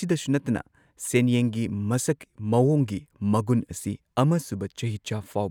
ꯃꯁꯤꯗꯁꯨ ꯅꯠꯇꯅ, ꯁꯦꯟꯌꯦꯟꯒꯤ ꯃꯁꯛ ꯃꯑꯣꯡꯒꯤ ꯃꯒꯨꯟ ꯑꯁꯤ ꯑꯃ ꯁꯨꯕ ꯆꯍꯤꯆꯥ ꯐꯥꯎꯕꯗ